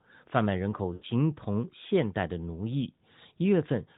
贩卖人口形同现代的奴役。一月份